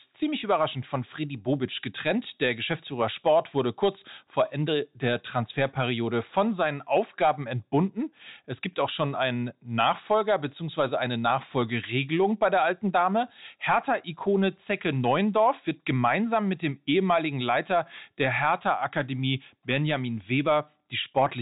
ziemlich überraschend von Freddy Bobic getrennt. Der Geschäftsführer Sport wurde kurz vor Ende der Transferperiode von seinen Aufgaben entbunden. Es gibt auch schon einen Nachfolger bzw. eine Nachfolgeregelung bei der alten Dame. Hertha-Ikone Zecke Neuendorf wird gemeinsam mit dem ehemaligen Leiter der Hertha-Akademie Benjamin Weber die sportliche